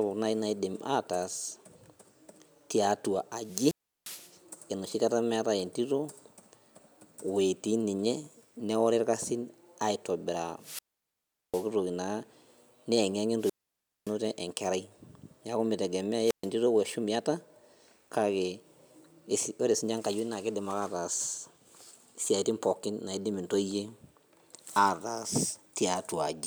sapuk nai naidim ataas, tiatua enoshi kata meetae entito, wetii ninye neori irkasin aitobiraa. toki naa, neyeng'iyeng'a enoto enkerai. Neeku mitegemeyai entito oshu miata, kake ore sinye inkayiok na kidim ataas isiaitin pookin naidim intoyie ataas tiatua aji.